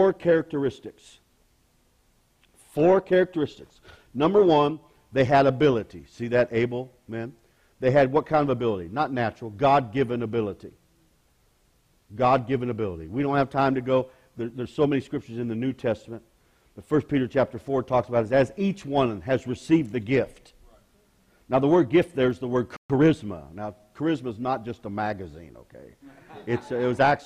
characteristics. Four characteristics. Number one, they had ability. See that able men? They had what kind of ability? Not natural, God given ability. God given ability. We don't have time to go. There, there's so many scriptures in the New Testament. But 1 Peter chapter 4 talks about it as each one has received the gift. Now, the word gift there is the word charisma. Now, charisma is not just a magazine, okay? It's, it was actually